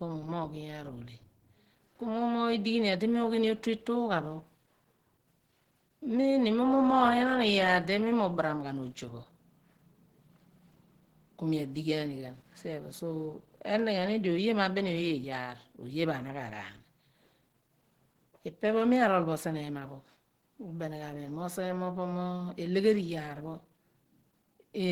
ohle ku mughumo dighi m iyaar di m ughim otu iitughe phoiim m mumooyk enon iyaar di mi mu saram ghon ozo pho. ku mi adighi aan ghen so enighem di oye me beni oye iyaar oyepho anaghan ghan ni ipe pho mi arol bu sien ehma pho ku uhen ghen bo iim nu usighr mo ru ghiigh iimi po eleghen iyaar